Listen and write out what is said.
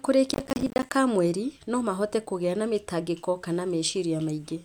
kũrĩkia kahinda ka mweri no mahote kũgĩa mĩtangĩko kana meciria maingĩ.